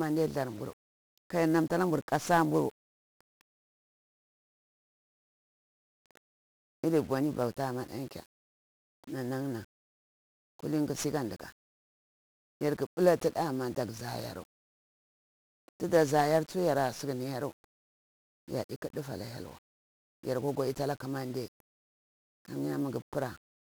ƙumade thur nburu, kah hyel namtala nburu kasa nburu. E kwani bauta madan kyar na nan- nan kuli ni ƙusi ka nɗika yarƙu ɓlatida ama dak zayaru tiza yaru tsiwa yara siƙu niyaru yardi kaldufu ala hyel wa. Yar kwa gwadita ala ƙumande kamiya nguri parah